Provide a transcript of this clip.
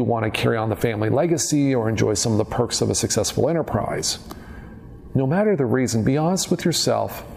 want to carry on the family legacy or enjoy some of the perks of a successful enterprise. No matter the reason, be honest with yourself